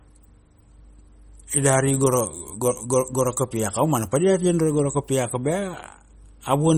Ia dari go ra kapiaka. Aumana padia te nunure gora kapaiaka bea, a vana